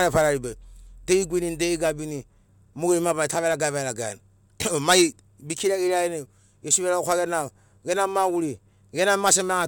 farefareri be dei eguineni dei egabini mo geri mabarari tave raga verage iagian mai bikiragiani ila ilanai iesu veregaukana gena gena maguri gena mase maigatu